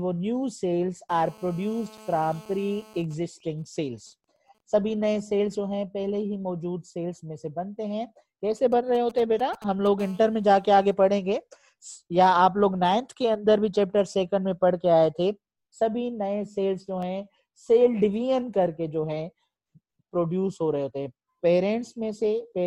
वो new cells are produced from pre existing cells सभी नए सेल्स जो हैं पहले ही मौजूद सेल्स में से बनते हैं कैसे बन रहे होते हैं बेटा हम लोग इंटर में जाके आगे पढ़ेंगे या आप लोग नाइन्थ के अंदर भी चैप्टर सेकंड में पढ़ के आए थे सभी नए सेल्स जो हैं सेल डिवीजन करके जो है प्रोड्यूस हो रहे होते हैं पेरेंट्स में से